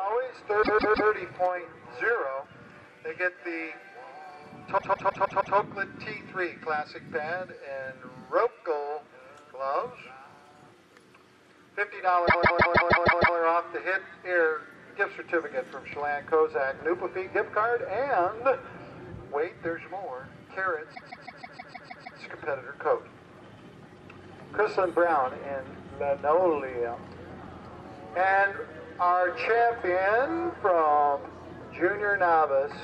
always, 30.0. They get the Toklat T3 Classic Pad and Rope gloves. $50 off the hit air gift certificate from Chelan Kozak, Nupafeed gift card, and wait, there's more, Kerrits competitor coat. Kristen Brown in linoleum. And our champion from junior novice,